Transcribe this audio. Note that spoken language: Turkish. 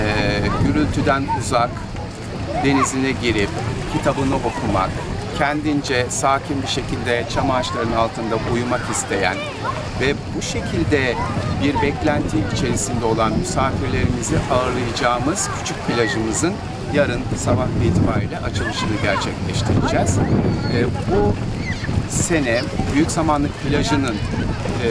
gürültüden uzak, denizine girip kitabını okumak, kendince sakin bir şekilde çam altında uyumak isteyen ve bu şekilde bir beklenti içerisinde olan misafirlerimizi ağırlayacağımız küçük plajımızın yarın sabah itibariyle açılışını gerçekleştireceğiz. E, bu sene Büyük Samanlık Plajı'nın e,